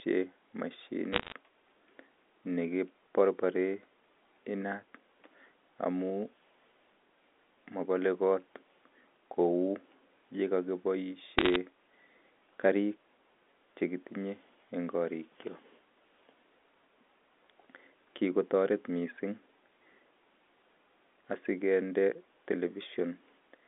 mashinit nekiparparee inaat amun mapalee kot kouu yikakipaisheen karik chekitinyee eng karik chook kikotaret missing kindee